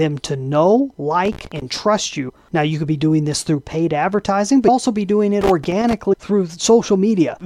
them to know, like, and trust you. Now, you could be doing this through paid advertising, but also be doing it organically through social media,